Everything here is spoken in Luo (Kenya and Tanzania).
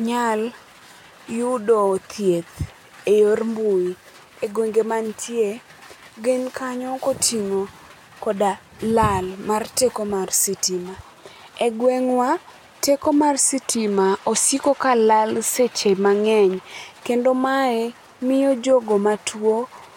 nyal yudo thieth e yor mbui e gwenge ma antie gin kanyo koting'o koda lal mar teko mar sitima.E gweng'wa, teko mar sitima osiko ka lal seche mang'eny kendo mae miyo jogo matuo